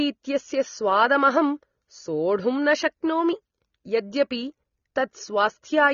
इत्यस्य स्वादमहं सोढुं न शक्नोमि, यद्यपि तत् स्वास्थ्याय